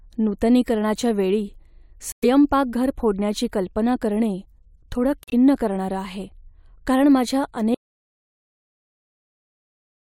नूतनीकरणाच्या वेळी स्वयंपाकघर फोडण्याची कल्पना करणे थोडं खिन्न करणारं आहे, कारण माझ्या अनेक